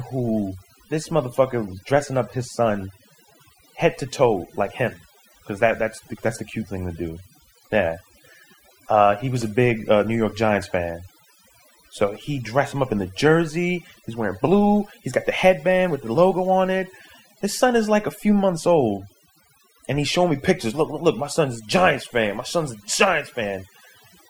who this motherfucker was dressing up his son head to toe like him because that that's the, that's the cute thing to do. Yeah, uh, he was a big uh, New York Giants fan, so he dressed him up in the jersey. He's wearing blue. He's got the headband with the logo on it. His son is like a few months old, and he's showing me pictures. Look, look, look! My son's a Giants fan. My son's a Giants fan,